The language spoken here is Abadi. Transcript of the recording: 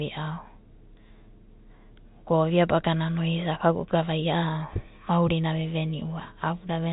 ve au ko oviabaga nano aesaka agogavai a'a maurina ve venia, aoravena